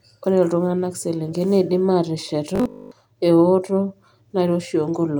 Ore iltung'anak selengen neidim aateshetu eooto nairoshi oonkolong'i.